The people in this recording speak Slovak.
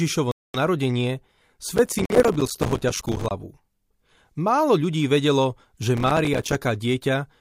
Ježišovo narodenie, svet si nerobil z toho ťažkú hlavu. Málo ľudí vedelo, že Mária čaká dieťa,